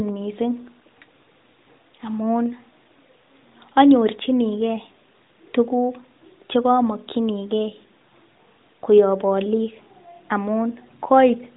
missing amun anyorchinikee tuguk chekomokyinigee koyop aalik amun koip